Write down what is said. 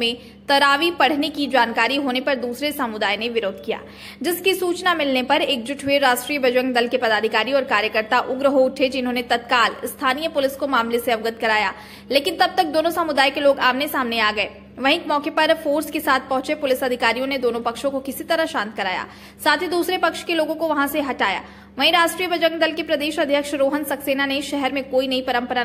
में तरावी पढ़ने की जानकारी होने पर दूसरे समुदाय ने विरोध किया जिसकी सूचना मिलने पर एकजुट हुए राष्ट्रीय बजरंग दल के पदाधिकारी और कार्यकर्ता उग्र हो उठे जिन्होंने तत्काल स्थानीय पुलिस को मामले से अवगत कराया लेकिन तब तक दोनों समुदाय के लोग आमने सामने आ गए वहीं मौके पर फोर्स के साथ पहुंचे पुलिस अधिकारियों ने दोनों पक्षों को किसी तरह शांत कराया साथ ही दूसरे पक्ष के लोगों को वहां से हटाया वहीं राष्ट्रीय बजरंग दल के प्रदेश अध्यक्ष रोहन सक्सेना ने शहर में कोई नई परंपरा